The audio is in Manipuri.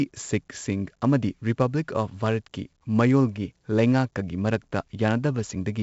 ꯁꯤꯈꯁꯤꯡ ꯑꯃꯗꯤ ꯔꯤꯄꯕ꯭ꯂꯤꯛ ꯑꯣꯐ ꯚꯥꯔꯠꯀꯤ ꯃꯌꯣꯜꯒꯤ ꯂꯩꯉꯥꯛꯀꯒꯤ ꯃꯔꯛꯇ ꯌꯥꯅꯗꯕꯁꯤꯡꯗꯒꯤ